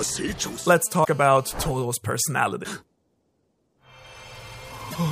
成長する Let's talk about Toto's personality